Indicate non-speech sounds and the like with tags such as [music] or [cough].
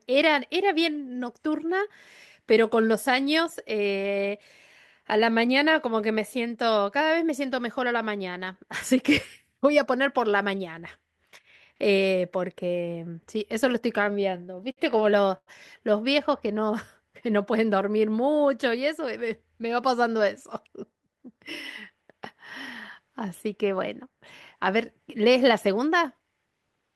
era, era bien nocturna, pero con los años eh, a la mañana como que me siento, cada vez me siento mejor a la mañana, [laughs] así que voy a poner por la mañana, eh, porque mm, sí, eso lo estoy cambiando. Viste como lo- los viejos que no, [laughs] que no pueden dormir mucho y eso, eh, me, me va pasando eso. Así que bueno, a ver, ¿lees la segunda?